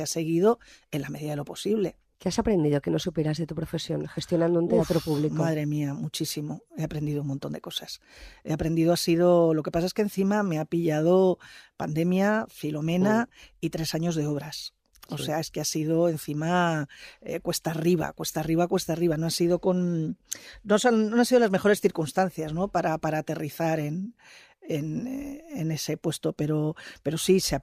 ha seguido en la medida de lo posible. ¿Qué has aprendido que no supieras de tu profesión gestionando un teatro público? Madre mía, muchísimo. He aprendido un montón de cosas. He aprendido, ha sido, lo que pasa es que encima me ha pillado pandemia, Filomena y tres años de obras. O sea, es que ha sido encima eh, cuesta arriba, cuesta arriba, cuesta arriba. No ha sido con. no han sido las mejores circunstancias, ¿no? Para, para aterrizar en, en, eh, en, ese puesto, pero, pero sí, se